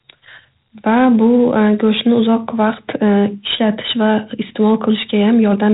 Va bu go'shtni uzoq vaqt ishlatish va iste'mol qilishgayam yordam